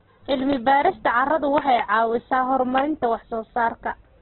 Cilmi-baarista carradu waxay caawisaa horumarinta wax-soo-saarka.